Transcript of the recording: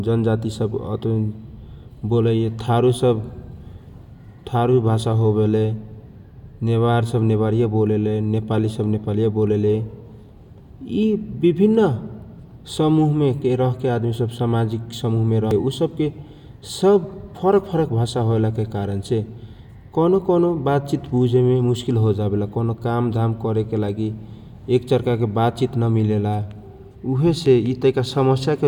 जनजाति सब बोलैए । थारू सब थारु भाषा होवेले, नेवारी सब नेवारीए बोलेल, नेपाली सब नेपालिए बोलेले पि विभिन्न समूह ने के रहके आदमी सब एक समूह मे आदमी सब सामाजिक मे रहके सब फरक फरक भाषा होवेला कारण से कौनो कौनो वातचित बुझमे मुस्किल होजावेला कौनो काम करेके लागि एक अर्का वातचित नमिलेला उहे से यि तैका समस्या के